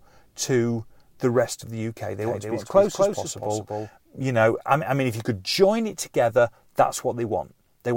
to the rest of the UK. They want to be as close as possible. You know, I mean, if you could join it together, that's what they want. They